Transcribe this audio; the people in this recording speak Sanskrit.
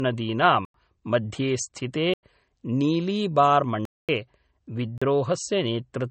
चेनाब्नदीनां मध्ये स्थिते नीलीबार्मण्डले, विद्रोहस्य नेतृत्वम्